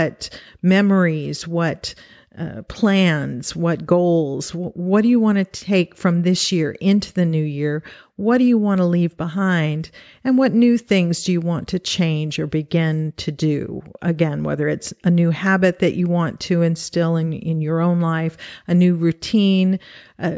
what memories, what uh, plans, what goals, wh- what do you want to take from this year into the new year? What do you want to leave behind? And what new things do you want to change or begin to do? Again, whether it's a new habit that you want to instill in, in your own life, a new routine, uh,